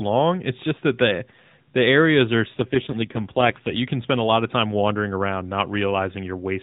long. It's just that the the areas are sufficiently complex that you can spend a lot of time wandering around, not realizing you're wasting